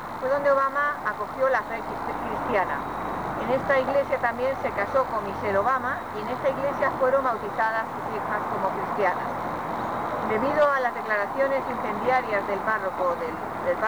fue donde Obama acogió la fe cristiana. En esta iglesia también se casó con Michelle Obama y en esta iglesia fueron bautizadas sus hijas como cristianas. Debido a las declaraciones incendiarias del párroco, de